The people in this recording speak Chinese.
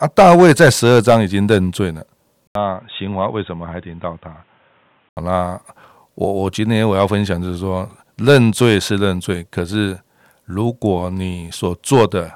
啊，大卫在十二章已经认罪了，那刑罚为什么还停到他？好啦，我我今天我要分享就是说，认罪是认罪，可是如果你所做的